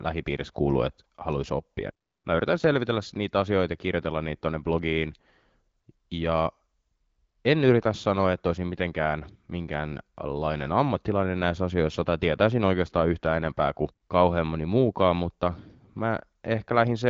lähipiirissä kuullut, että haluaisi oppia. Mä yritän selvitellä niitä asioita ja kirjoitella niitä tonne blogiin. Ja en yritä sanoa, että olisin mitenkään minkäänlainen ammattilainen näissä asioissa tai tietäisin oikeastaan yhtään enempää kuin kauhean moni muukaan, mutta mä ehkä lähdin